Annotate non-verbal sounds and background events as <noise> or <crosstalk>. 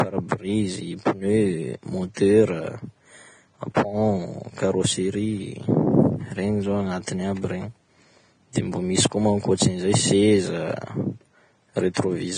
parebrise, pneu, moteur a, pont, carosserie, <noise> regny zao agnatiny aby regny, de mbô misy koa moa ankoatsin'izay seza, rétroviseur